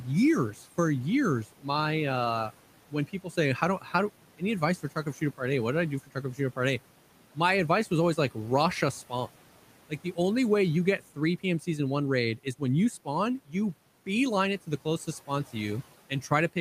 years, for years, my uh when people say how do how do any advice for Tarkov Shooter Part 8, what did I do for Tarkov Shooter Part 8? My advice was always like rush a spawn. Like the only way you get three PMCs in one raid is when you spawn, you beeline it to the closest spawn to you and try to pick